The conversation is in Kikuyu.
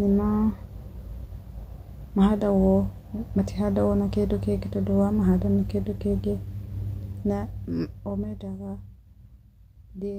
nĩmahandagwo matihandagwo na kĩndũ kĩngĩ, tondũ wamahanda na kĩndũ kĩngĩ, o mendaga